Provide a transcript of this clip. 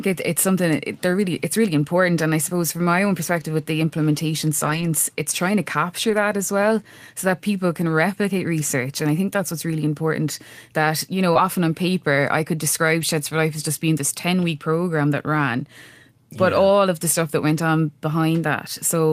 it, it's something it, they're really it's really important, and I suppose from my own perspective with the implementation science, it's trying to capture that as well, so that people can replicate research, and I think that's what's really important. That you know, often on paper, I could describe Sheds for Life as just being this ten week program that ran but yeah. all of the stuff that went on behind that. So